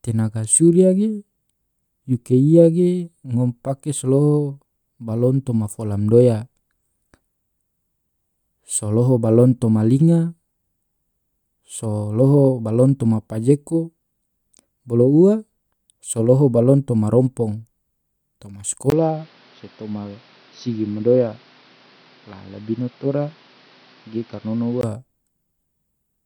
tenaga surya ge yuke iya ge ngom pake so loho balon toma fola madoya, so loho balon toma linga, so loho balon toma pajeko, bolo ua so loho balon toma rompong, toma sakolah, se toma sigi madoya. La labino tora ge kornono ua.